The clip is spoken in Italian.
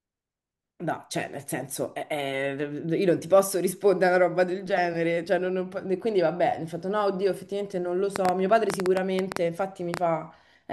No, cioè, nel senso, eh, eh, io non ti posso rispondere a una roba del genere, cioè, non- non po- e quindi vabbè, mi fatto no, oddio, effettivamente non lo so, mio padre sicuramente, infatti mi fa,